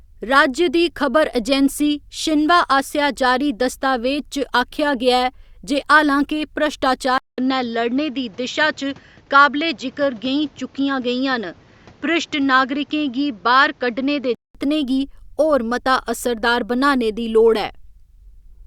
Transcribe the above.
राज्य दी खबर एजैंसी शिन्वा आसेआ जारी दस्तावेज च आखेआ गेआ ऐ जे हालां के भ्रश्टाचार कन्नै लड़ने दी दिशा च काबले जिकर गैंईं चुक्कियां गेइयां न, भ्रिश्ट नागरिकें गी बाह्‌‌र कड्ढने दे जतनें गी होर मता असरदार बनाने दी लोड़ ऐ।